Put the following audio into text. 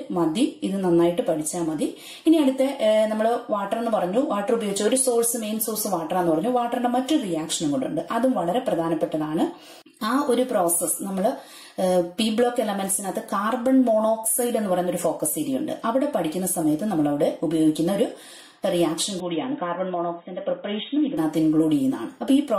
മതി ഇത് നന്നായിട്ട് പഠിച്ചാൽ മതി ഇനി അടുത്ത നമ്മൾ വാട്ടർ എന്ന് പറഞ്ഞു വാട്ടർ ഉപയോഗിച്ച ഒരു സോഴ്സ് മെയിൻ സോഴ്സ് വാട്ടർ എന്ന് പറഞ്ഞു വാട്ടറിന്റെ മറ്റൊരു റിയാക്ഷനും കൂടെ ഉണ്ട് അതും വളരെ പ്രധാനപ്പെട്ടതാണ് ആ ഒരു പ്രോസസ് നമ്മൾ പി ബ്ലോക്ക് എലമെന്റ്സിനകത്ത് കാർബൺ മോണോക്സൈഡ് എന്ന് പറയുന്ന ഒരു ഫോക്കസ് ഏരിയ ഉണ്ട് അവിടെ പഠിക്കുന്ന സമയത്ത് നമ്മളവിടെ ഉപയോഗിക്കുന്ന ഒരു റിയാക്ഷൻ കൂടിയാണ് കാർബൺ മോണോക്സൈഡിന്റെ പ്രിപ്പറേഷനും ഇതിനകത്ത് ഇൻക്ലൂഡ് ചെയ്യുന്നതാണ് അപ്പൊ ഈ